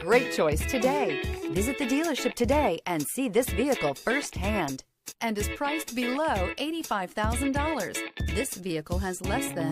great choice today. Visit the dealership today and see this vehicle firsthand and is priced below $85,000. This vehicle has less